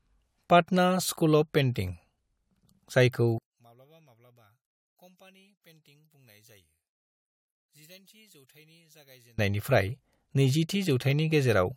Patna school of painting, जायखौ माब्लाबा-माब्लाबा 'company painting' बुंनाय जायो, 18थि जौथाइनि जागायजेन्नायनिफ्राय 20थि जौथाइनि गेजेराव